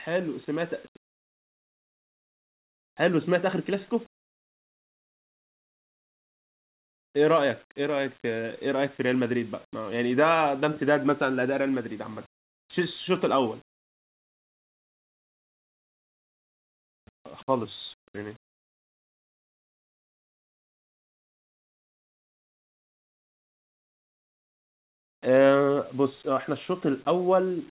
حلو سمعت حلو سمعت اخر كلاسيكو ايه رأيك ايه رأيك في ايه رأيك في ريال مدريد بقى ما- يعني ده ده امتداد مثلا لأداء ريال مدريد عامة ش- الشوط الأول خالص يعني آه بص آه، احنا الشوط الأول